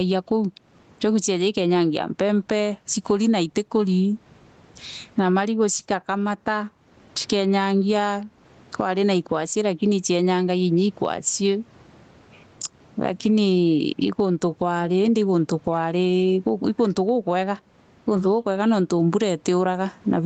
kou njogu cieja ikaenyangia mpempe cikuri na itikuri na marigu cigakamata cikaenyangia ikwari na ikwali lakini icienyangagia ikwaci lakini i kuntu kwari indi ii kuntu kukwega kuntu kukwega niuntu mbura itiuraga na